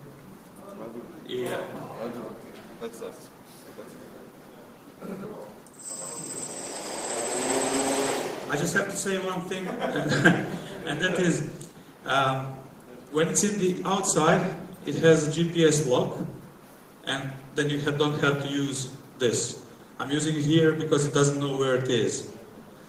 I just have to say one thing, and that is um, when it's in the outside, it has a GPS lock, and then you don't have to use this. I'm using it here because it doesn't know where it is.